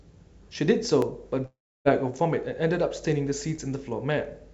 she did so but bag of vomit and ended up staining the seats and the floor mat